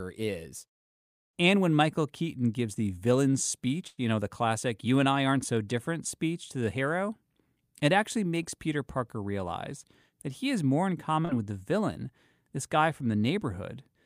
is. And when Michael Keaton gives the villain speech, you know, the classic, you and I aren't so different speech to the hero, it actually makes Peter Parker realize that he has more in common with the villain, this guy from the neighborhood,